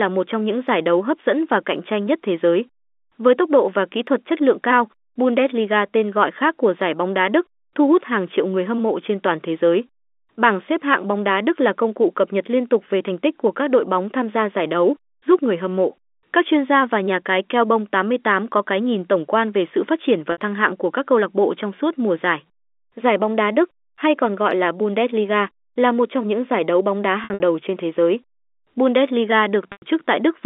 là một trong những giải đấu hấp dẫn và cạnh tranh nhất thế giới. Với tốc độ và kỹ thuật chất lượng cao, Bundesliga tên gọi khác của giải bóng đá Đức thu hút hàng triệu người hâm mộ trên toàn thế giới. Bảng xếp hạng bóng đá Đức là công cụ cập nhật liên tục về thành tích của các đội bóng tham gia giải đấu, giúp người hâm mộ. Các chuyên gia và nhà cái keo bông 88 có cái nhìn tổng quan về sự phát triển và thăng hạng của các câu lạc bộ trong suốt mùa giải. Giải bóng đá Đức, hay còn gọi là Bundesliga, là một trong những giải đấu bóng đá hàng đầu trên thế giới. Bundesliga được tổ chức tại Đức